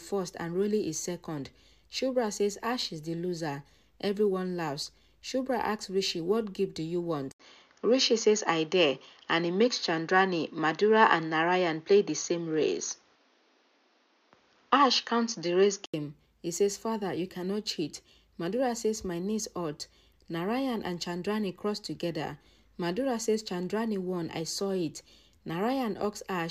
first and Roli is second. Shubra says Ash is the loser. Everyone laughs. Shubra asks Rishi, what gift do you want? Rishi says I dare and he makes Chandrani, Madura and Narayan play the same race. Ash counts the race game. He says, Father, you cannot cheat. Madura says, my knees hurt. Narayan and Chandrani cross together. Madura says, Chandrani won, I saw it. Narayan hugs Ash